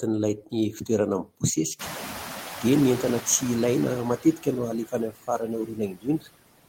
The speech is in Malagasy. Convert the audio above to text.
anatin'ilay fitoerana mibosesika. Dia ny entana tsy ilaina matetika no alefa any amin'ny farany aoriana indrindra.